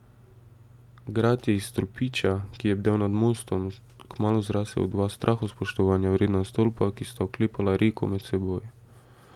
Grad je iz stolpiča, ki je bdel nad mostom, kmalu zrasel v dva strahospoštovanja vredna stolpa, ki sta oklepala reko med seboj.